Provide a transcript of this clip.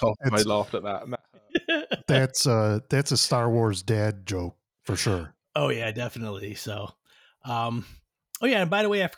I laughed at that, and that's uh, that's a Star Wars dad joke for sure. Oh yeah, definitely. So, um, oh yeah, and by the way, I forgot